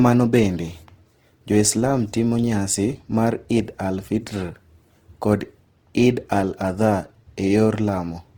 Kamano bende, Jo-Islam timo nyasi mar Id al-Fitr kod Id al-Adha e yor lamo,